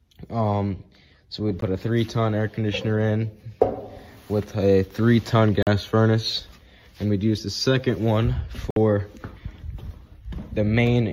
Um, so we'd put a three-ton air conditioner in with a three-ton gas furnace and we'd use the second one for the main